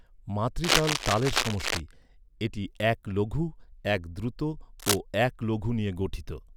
মাতৃতাল তালের সমষ্টি। এটি এক লঘু, এক দ্রুত ও এক লঘু নিয়ে গঠিত।